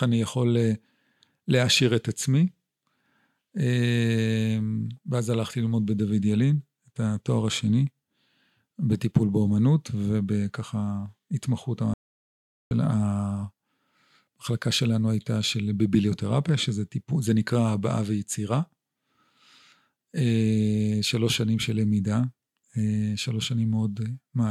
אני יכול אה, להעשיר את עצמי. ואז הלכתי ללמוד בדוד ילין, את התואר השני בטיפול באומנות ובככה התמחות של המחלקה שלנו הייתה של בביליותרפיה, שזה טיפול, זה נקרא הבעה ויצירה. אה, שלוש שנים של למידה, אה, שלוש שנים מאוד